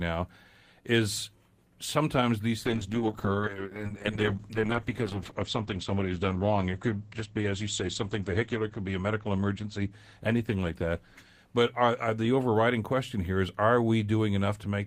now is sometimes these things do occur and and they're they're not because of, of something somebody's done wrong. It could just be as you say something vehicular, could be a medical emergency, anything like that. But are, are the overriding question here is are we doing enough to make